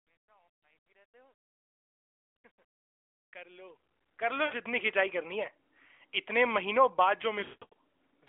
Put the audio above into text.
हमेशा ऑफलाइन ही रहते हो कर लो कर लो जितनी खिंचाई करनी है इतने महीनों बाद जो मिले हो